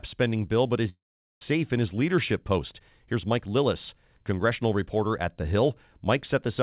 spending bill, but is safe in his leadership post? Here's Mike Lillis, congressional reporter at The Hill. Mike set this